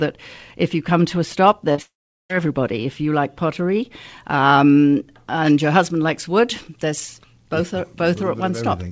that if you come to a stop, there's everybody. If you like pottery um, and your husband likes wood, there's both are, both are at one stop. Everything.